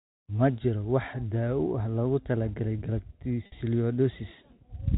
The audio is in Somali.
Ma jirto wax daawo ah oo loogu talagalay galactosialidosis.